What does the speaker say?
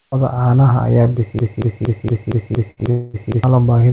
Lo'da caanaha ayaa bixiya isticmaalo baahida